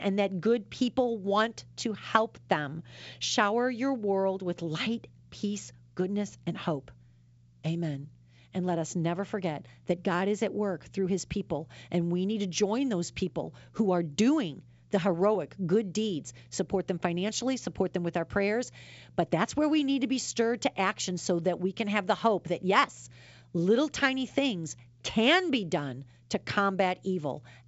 and that good people want to help them. Shower your world with light, peace, goodness, and hope. Amen. And let us never forget that God is at work through his people, and we need to join those people who are doing the heroic good deeds. Support them financially, support them with our prayers. But that's where we need to be stirred to action so that we can have the hope that, yes, little tiny things can be done to combat evil,